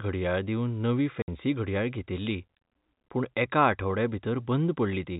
घडयाळ दिवन नवीं फॅन्सी घडयाळ घेतिल्ली, पूण एका आठवड्या भितर बंद पडली ती.